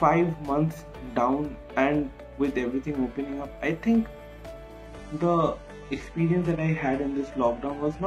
five months down and with everything opening up i think the experience that I had in this lockdown was